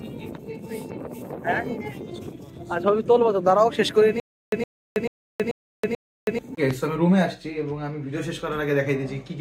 আচ্ছা ছবি তোলবো তো দাঁড়াও শেষ করে আমি রুমে আসছি এবং আমি ভিডিও শেষ করার আগে দেখাই দিয়েছি কি